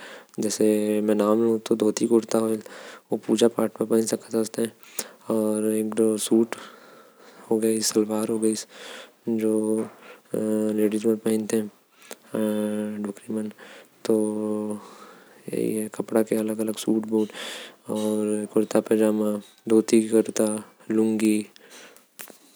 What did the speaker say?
म काम आथे। पूजा पाठ म सलवार सूट लड़की मन पहन्थे। अउ धोती कुर्ता लइका मन पहन्थे। अउ बहुत सारा पोशाक मन ला लोग मन पहिन्थे।